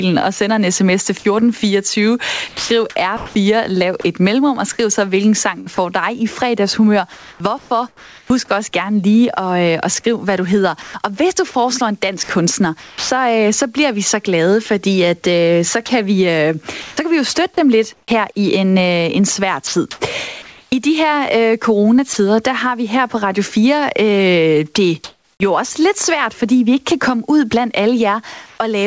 og sender en sms til 1424. Skriv R4, lav et mellemrum og skriv så, hvilken sang, der får dig i fredagshumør. Hvorfor? Husk også gerne lige at, øh, at skrive, hvad du hedder. Og hvis du foreslår en dansk kunstner, så, øh, så bliver vi så glade, fordi at, øh, så, kan vi, øh, så kan vi jo støtte dem lidt her i en, øh, en svær tid. I de her øh, coronatider, der har vi her på Radio 4 øh, det jo også lidt svært, fordi vi ikke kan komme ud blandt alle jer og lave